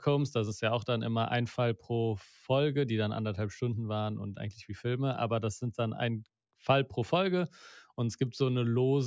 Holmes, das ist ja auch dann immer ein Fall pro Folge, die dann anderthalb Stunden waren und eigentlich wie Filme, aber das sind dann ein Fall pro Folge und es gibt so einen lose